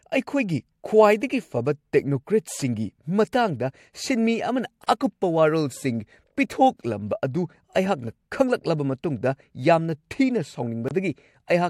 ꯑꯩꯈꯣꯏꯒꯤ ꯈ꯭ꯋꯥꯏꯗꯒꯤ ꯐꯕ ꯇꯦꯛꯅꯣꯀ꯭ꯔꯦꯠꯁꯤꯡꯒꯤ ꯃꯇꯥꯡꯗ ꯁꯤꯟꯃꯤ ꯑꯃꯅ ꯑꯀꯨꯞꯄ ꯋꯥꯔꯣꯜꯁꯤꯡ ꯄꯤꯊꯣꯛꯂꯝꯕ ꯑꯗꯨ ꯑꯩꯍꯥꯛꯅ ꯈꯪꯂꯛꯂꯕ ꯃꯇꯨꯡꯗ ꯌꯥꯝꯅ ꯊꯤꯅ ꯁꯥꯎꯅꯤꯡꯕꯗꯒꯤ ꯑꯩꯍꯥꯛꯅ